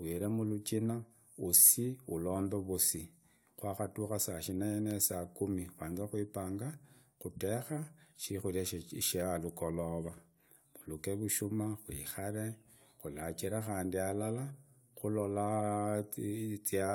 uivee muluchina usii ulombe vusii, kwagadhuka saa shinayeneyo saa kumi, kwanze kwipanga kudeghe shikuria sha aligolora, muluge rushuma, kwikhalee, kulachiree khandi alalaa, kulolaa